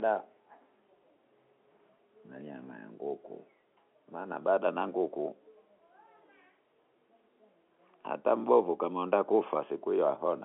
na nyama ya nguku maana bada na nguku hata mbovu unataka kufa sikuhiyoaona